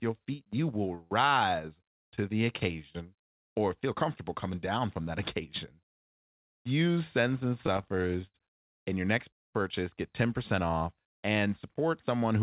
your feet, you will rise to the occasion or feel comfortable coming down from that occasion. Use Sends and Suffers in your next purchase, get 10% off, and support someone who